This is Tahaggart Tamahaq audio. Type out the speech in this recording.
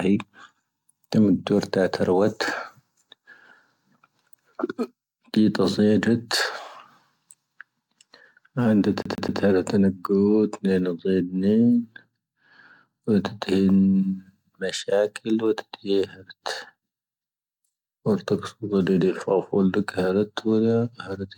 ⵡⴰⵜⵓⴳ ⴳⴼⵓⵍ ⴽⴰⵔⴰⵜⵡⵉⵢⴰ ⵡⴰⵜⴰⵀⴰⴽ ⴽⴰⴽⴻⵏ